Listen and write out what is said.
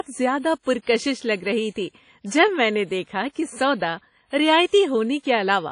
زیادہ پرکشش لگ رہی تھی جب میں نے دیکھا کہ سودا رعایتی ہونے کے علاوہ